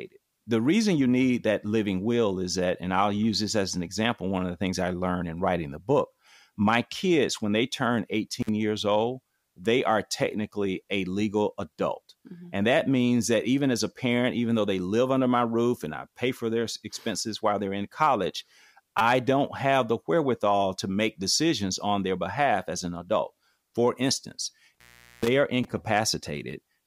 The reason you need that living will is that, and I'll use this as an example, one of the things I learned in writing the book. My kids, when they turn 18 years old, they are technically a legal adult. Mm-hmm. And that means that even as a parent, even though they live under my roof and I pay for their expenses while they're in college, I don't have the wherewithal to make decisions on their behalf as an adult. For instance, they are incapacitated